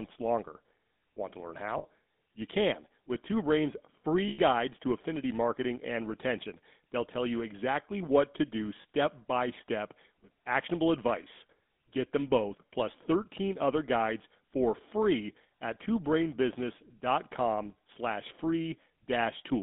months longer. Want to learn how? You can with Two Brains' free guides to affinity marketing and retention. They'll tell you exactly what to do step by step with actionable advice. Get them both, plus 13 other guides for free at twobrainbusiness.com slash free dash